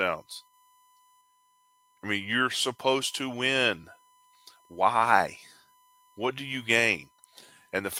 touchdowns. I mean, you're supposed to win. Why? What do you gain? And the